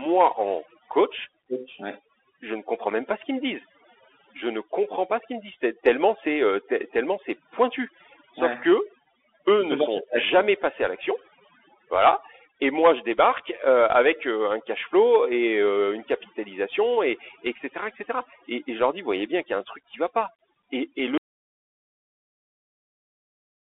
moi en coach. Je ne comprends même pas ce qu'ils me disent. Je ne comprends pas ce qu'ils me disent tellement c'est euh, tellement c'est pointu. Sauf que eux ne sont jamais passés à l'action. Voilà. Et moi, je débarque euh, avec euh, un cash flow et une capitalisation et, et etc etc. Et, et, je leur dis, vous voyez bien qu'il y a un truc qui va pas. Et, le suis